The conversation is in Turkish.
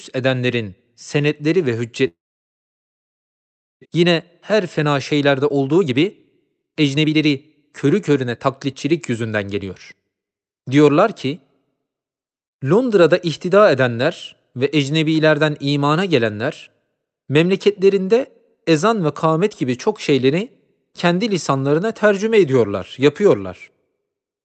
edenlerin senetleri ve hüccetleri yine her fena şeylerde olduğu gibi ecnebileri körü körüne taklitçilik yüzünden geliyor. Diyorlar ki, Londra'da ihtida edenler ve ecnebilerden imana gelenler, memleketlerinde ezan ve kâmet gibi çok şeyleri kendi lisanlarına tercüme ediyorlar, yapıyorlar.